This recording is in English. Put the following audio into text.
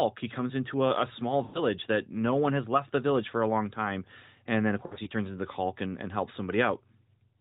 he comes into a, a small village that no one has left the village for a long time. And then, of course, he turns into the Hulk and, and helps somebody out